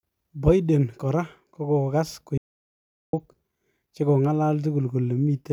Boyden kora kokokas koyap lagok chekongala tugul kole miten